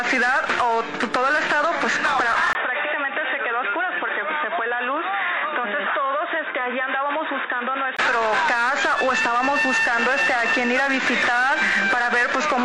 fue la luz. Entonces todos este, allí andábamos buscando nuestro casa o estábamos buscando este, a quien ir a visitar para ver pues cómo